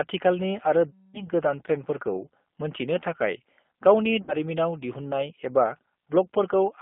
आथिखालनि आरो गोदान ट्रेनफोरखौ मोनथिनो थाखाय गावनि दारिमिनाव दिहुन्नाय एबा ब्लगफोरखौ